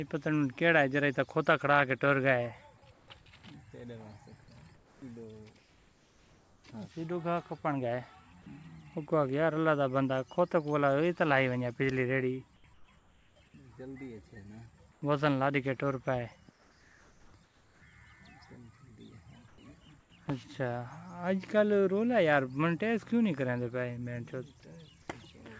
पता नहीं केड़ा है जरा इतना खोता खड़ा के टुर गए है का हाँ, खपण गए उको यार अल्लाह दा बंदा खोतक बोला ये तो लाई वन्या पिछली रेडी जल्दी अच्छे ना वजन लाड़ी के टोर पाए हाँ। अच्छा आजकल रोला यार मन क्यों नहीं करें पाए मैं